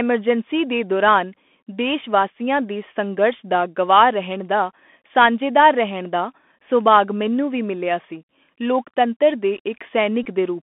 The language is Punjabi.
ਐਮਰਜੈਂਸੀ ਦੇ ਦੌਰਾਨ ਦੇਸ਼ ਵਾਸੀਆਂ ਦੇ ਸੰਘਰਸ਼ ਦਾ ਗਵਾਹ ਰਹਿਣ ਦਾ, ਸਾਂਝੇਦਾਰ ਰਹਿਣ ਦਾ ਸੁਭਾਗ ਮੈਨੂੰ ਵੀ ਮਿਲਿਆ ਸੀ, ਲੋਕਤੰਤਰ ਦੇ ਇੱਕ ਸੈਨਿਕ ਦੇ ਰੂਪ